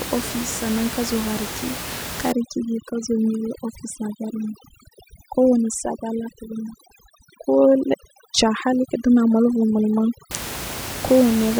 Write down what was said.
office gazuwa har kari kaa gazuwa mai hu office agarimai ko wani su aga latugunda kucha halik ɗumurabu mulma kuwane ga